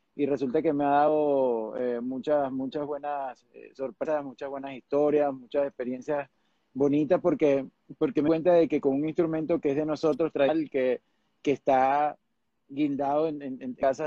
y resulta que me ha dado eh, muchas, muchas buenas eh, sorpresas, muchas buenas historias, muchas experiencias bonitas porque, porque me cuenta de que con un instrumento que es de nosotros, tradicional, que, que está guindado en, en, casas